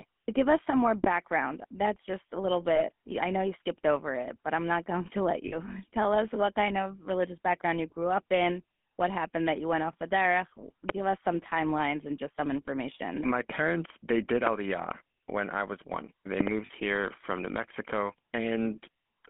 Give us some more background. That's just a little bit. I know you skipped over it, but I'm not going to let you. Tell us what kind of religious background you grew up in, what happened that you went off the derech. Give us some timelines and just some information. My parents, they did Aliyah when I was one. They moved here from New Mexico. And